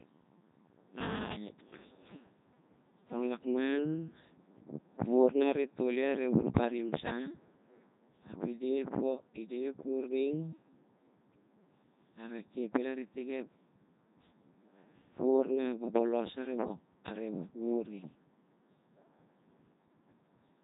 Ah e tong lakman ep wuvurnah areh toli a- reh wur barim sah api ding ep wuvur ning areh khep ilar itik ep wur na bobolos areh wuri.